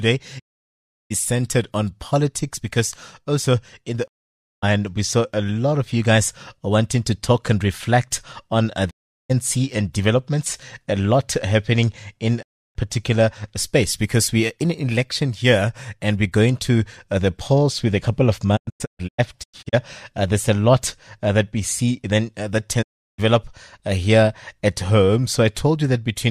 today centered on politics because also in the line, we saw a lot of you guys wanting to talk and reflect on uh, the ANC and developments. A lot happening in particular space because we are in an election year and we're going to uh, the polls with a couple of months uh, left here. Uh, there's a lot uh, that we see then uh, that tends develop uh, here at home. So I told you that between